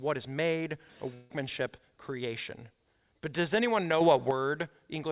what is made, a workmanship, creation. But does anyone know what word, English